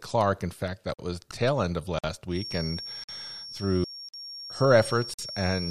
Clark. In fact, that was tail end of last week, and through her efforts and